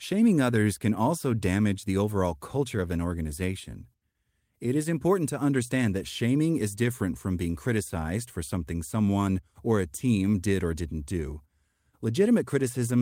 Shaming others can also damage the overall culture of an organization. It is important to understand that shaming is different from being criticized for something someone or a team did or didn't do. Legitimate criticism